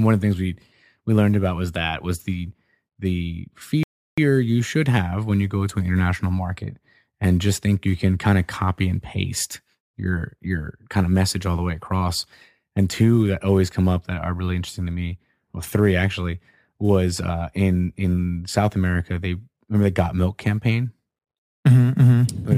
one of the things we we learned about was that was the the fear you should have when you go to an international market and just think you can kind of copy and paste your your kind of message all the way across. And two that always come up that are really interesting to me well, three actually, was uh, in in South America. They remember the Got Milk campaign, mm-hmm, mm-hmm. it